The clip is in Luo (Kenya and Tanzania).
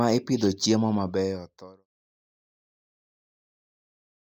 ma ipidho chiemo mabeyo, thoro golo tong' madongo.